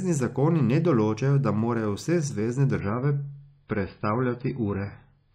zakoni ne določajo, da morajo vse zvezne države prestavljati ure.